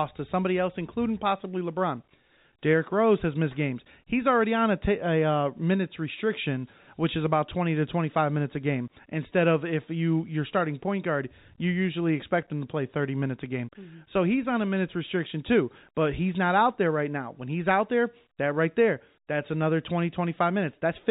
to somebody else, including possibly LeBron. Derrick Rose has missed games. He's already on a, t- a uh, minutes restriction, which is about 20 to 25 minutes a game. Instead of if you you're starting point guard, you usually expect him to play 30 minutes a game. Mm-hmm. So he's on a minutes restriction too, but he's not out there right now. When he's out there, that right there, that's another 20 25 minutes. That's